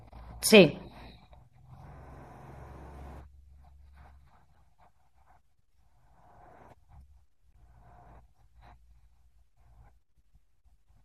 Sí.